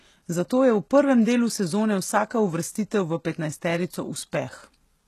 Zato je v prvem delu sezone vsaka uvrstitev v petnajsterico uspeh.